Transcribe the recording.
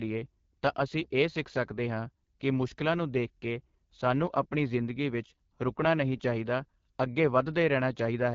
ਕਰੀਏ ਤਾਂ ਅਸੀਂ ਇਹ ਸਿੱਖ ਸਕਦੇ ਹਾਂ ਕਿ ਮੁਸ਼ਕਲਾਂ ਨੂੰ ਦੇਖਕੇ ਸਾਨੂੰ ਆਪਣੀ ਜ਼ਿੰਦਗੀ ਵਿੱਚ ਰੁਕਣਾ ਨਹੀਂ ਚਾਹੀਦਾ ਅੱਗੇ ਵੱਧਦੇ ਰਹਿਣਾ ਚਾਹੀਦਾ